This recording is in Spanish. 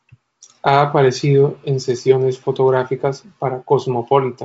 Ha aparecido en sesiones fotográficas para "Cosmopolitan",